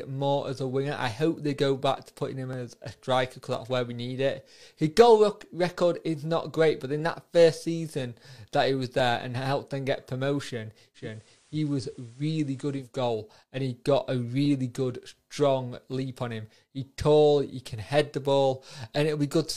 more as a winger, I hope they go back to putting him as a striker because that's where we need it. His goal record is not great, but in that first season that he was there and helped them get promotion, he was really good in front of goal and he got a really good, strong leap on him. He's tall, he can head the ball, and it'll be good to